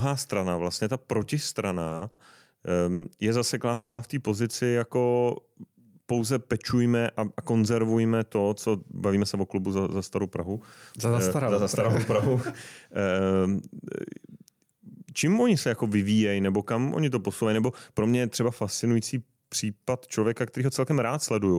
strana, vlastně ta protistrana, ehm, je zaseklá v té pozici jako pouze pečujme a, konzervujme to, co bavíme se o klubu za, za starou Prahu. Za, za eh, starou, za, za starou Prahu. Prahu. Ehm, čím oni se jako vyvíjejí, nebo kam oni to posouvají, nebo pro mě je třeba fascinující případ člověka, ho celkem rád sleduju,